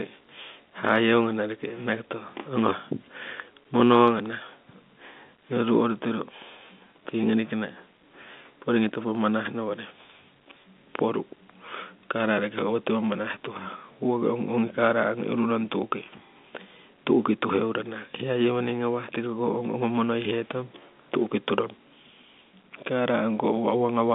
hayeu ngana roki anakoto ongo mono ngana ho ruu oritiru tii ngoni kana poringii topo manah nowori poporu'. Kala roki ho owotiwo manah tuhah woki ong ongi kala ongi ururong tu'ki tuheu rana. Hiya yewoning tiko ko ong ongo monoi hetong tu'ki turong. Kala ongko uwa uwa